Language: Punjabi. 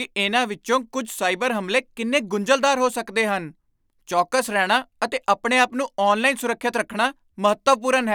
ਕਿ ਇਨ੍ਹਾਂ ਵਿੱਚੋਂ ਕੁਝ ਸਾਈਬਰ ਹਮਲੇ ਕਿੰਨੇ ਗੁੰਝਲਦਾਰ ਹੋ ਸਕਦੇ ਹਨ। ਚੌਕਸ ਰਹਿਣਾ ਅਤੇ ਆਪਣੇ ਆਪ ਨੂੰ ਆਨਲਾਈਨ ਸੁਰੱਖਿਅਤ ਰੱਖਣਾ ਮਹੱਤਵਪੂਰਨ